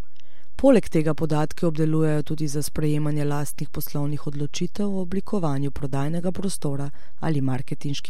Poleg tega podatke obdelujejo tudi za sprejemanje lastnih poslovnih odločitev o oblikovanju prodajnega prostora ali marketinških